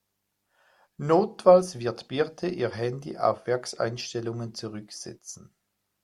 Notfalls wird Birte ihr Handy auf Werkseinstellungen zurücksetzen.